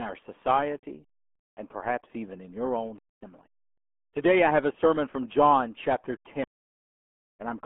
our society, and perhaps even in your own family. Today I have a sermon from John chapter 10, and I'm